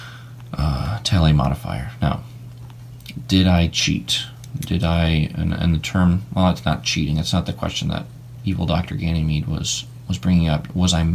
uh, tally modifier. Now, did I cheat? Did I, and, and the term, well, it's not cheating. It's not the question that evil Dr. Ganymede was, was bringing up. Was I